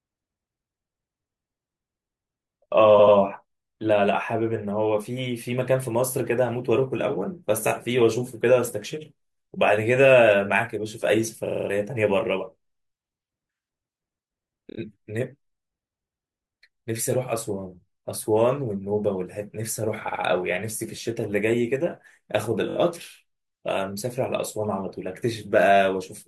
اه لا لا حابب ان هو في في مكان في مصر كده هموت واروحه الاول اتفسح فيه واشوفه كده واستكشفه وبعد كده معاك يا باشا في اي سفريه تانيه بره بقى نفسي اروح اسوان اسوان والنوبه والهد نفسي اروحها قوي يعني نفسي في الشتاء اللي جاي كده اخد القطر آه، مسافر على اسوان على طول اكتشف بقى واشوف